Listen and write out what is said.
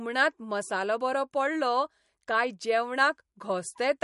हुमणांत मसालो बरो पडलो काय जेवणाक घोस्त येता.